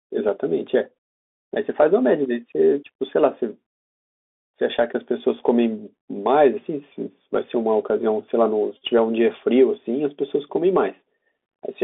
Exatamente, é. Aí você faz uma média, daí você, tipo, sei lá, se você achar que as pessoas comem mais, assim, se se vai ser uma ocasião, sei lá, no, se tiver um dia frio, assim, as pessoas comem mais. Aí você